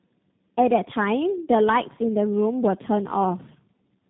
at that time the lights in the room were turned off